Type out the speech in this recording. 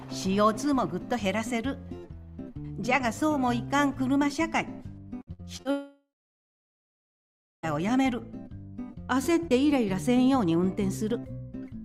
CO2 もぐっと減らせるじゃがそうもいかん車社会一ゃをやめる焦ってイライラせんように運転する